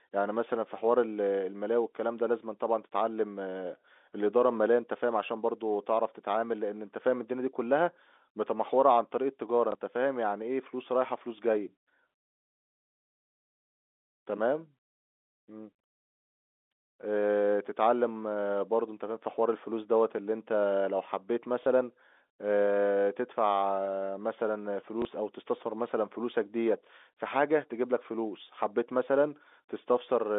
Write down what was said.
يعني مثلا في حوار ال- المالية والكلام ده لازم طبعا تتعلم آه، الإدارة المالية انت فاهم عشان برضو تعرف تتعامل لأن انت فاهم الدنيا دي كلها متمحورة عن طريق التجارة انت فاهم يعني ايه فلوس رايحة فلوس جاية تمام آه، تتعلم آه، برضو انت فاهم في حوار الفلوس دوت اللي انت لو حبيت مثلا آه، تدفع آه، مثلا فلوس او تستثمر مثلا فلوسك ديت في حاجة تجيب لك فلوس حبيت مثلا تستفسر